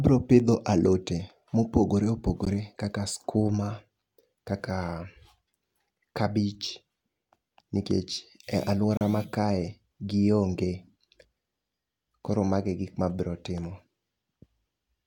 Abro pidho alote mopogore opogore kaka skuma, kaka kabich, nikech e alwora ma kae gionge. Koro mago e gik mabro timo.